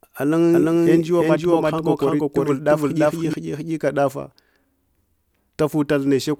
allun yan g. O ma n. G. O tumoghan tukokari tuvul hanghe tudaff hudik hudike daffa tafutal neche